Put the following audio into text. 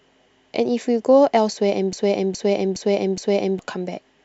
and if we go elsewhere and not come back